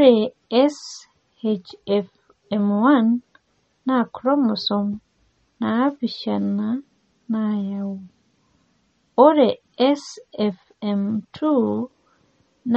ore SHFM1 naa chromosome naapishana nayau ore SHFM 2 n